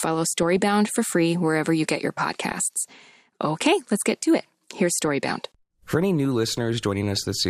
follow Storybound for free wherever you get your podcasts. Okay, let's get to it. Here's Storybound. For any new listeners joining us this